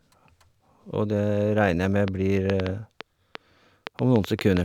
Og det regner jeg med blir om noen sekunder,